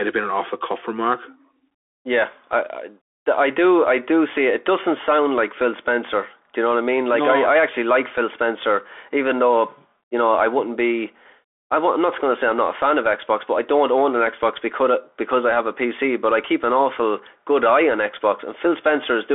have been an off the cuff remark. Yeah, I, I, I do I do see it. It doesn't sound like Phil Spencer. Do you know what I mean? Like no. I, I actually like Phil Spencer, even though you know I wouldn't be. I am not going to say I'm not a fan of Xbox, but I don't own an Xbox because because I have a PC. But I keep an awful good eye on Xbox, and Phil Spencer is